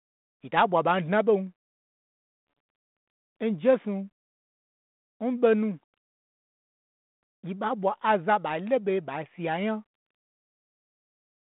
yita ɓwa ɓa n dnaɓon, njesnu, n ɓonu, yiɓa ɓwa aza ɓa loɓe ɓasi ya nya